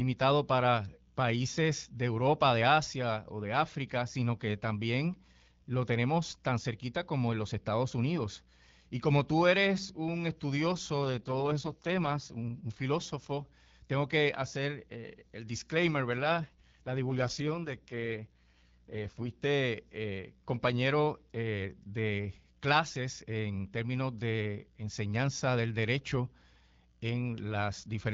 limitado para países de Europa, de Asia o de África, sino que también lo tenemos tan cerquita como en los Estados Unidos. Y como tú eres un estudioso de todos esos temas, un, filósofo, tengo que hacer eh, el disclaimer, ¿verdad? La divulgación de que eh, fuiste eh, compañero de clases en términos de enseñanza del derecho en las diferentes